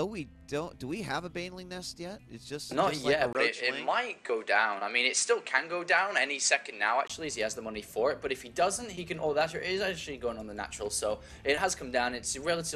we don't, do we have a baneling nest yet? It's just not just yet. Like it, it, might go down. I mean, it still can go down any second now. Actually, as he has the money for it. But if he doesn't, he can. Oh, that's actually going on the natural. So it has come down. It's relatively